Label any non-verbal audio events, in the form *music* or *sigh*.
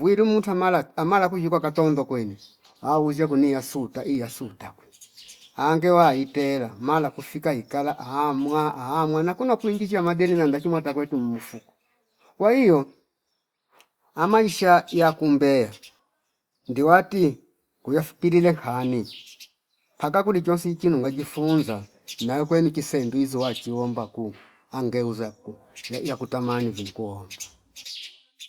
vwilu munta malata amala kwizshukwa katondo kwene *noise* auzsha kwini yasuta iyasuta ange waiitela mala kufika ikala ahh mwaa ahh mwana kuna kuingishia madelre nanda chimwa takwe tuumfuko kwa hio amaisha yakumbeya *noise* ngiwati kuyafupilile kani mpaka kuli chonsi chino ngajifunza *noise* nayo kweni kise ndizwo wachiomba kuu angeuza kuu *noise* ya- yakutamani vinkuomba